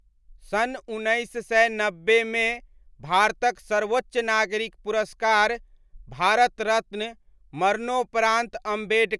सन् उन्नैस सय नब्बेमे भारतक सर्वोच्च नागरिक पुरस्कार, भारत रत्न मरणोपरान्त अम्बेडकरकेँ